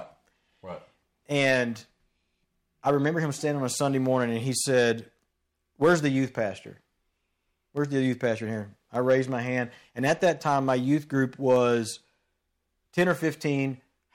right. And I remember him standing on a Sunday morning and he said, Where's the youth pastor? Where's the youth pastor here? I raised my hand. And at that time, my youth group was 10 or 15.